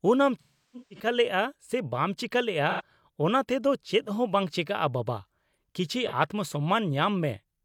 ᱩᱱ ᱟᱢ ᱪᱮᱫ ᱮᱢ ᱪᱤᱠᱟᱹ ᱞᱮᱜᱼᱟ ᱥᱮ ᱵᱟᱢ ᱪᱤᱠᱟᱹᱞᱮᱜᱼᱟ ᱚᱱᱟᱛᱮ ᱫᱚ ᱪᱮᱫᱦᱚᱸ ᱵᱟᱝ ᱪᱮᱠᱟᱜᱼᱟ ᱵᱟᱵᱟ᱾ ᱠᱤᱪᱷᱤ ᱟᱛᱢᱚᱼᱥᱚᱢᱢᱟᱱ ᱧᱟᱢ ᱢᱮ